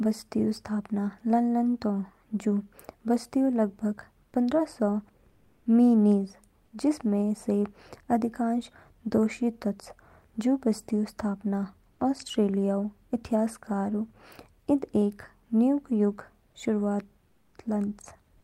बस्तीऊ स्थापित लानलान तो। जू बस्तीओ लगभग पंद्रह सौ मि निज, जिनमें से अधिकांश दोषी तोच। जो बस्तीऊ स्थापना ऑस्ट्रेलियाऊ इतिहासऊ इद एक न्यूग युगो शुरुआत लान्च।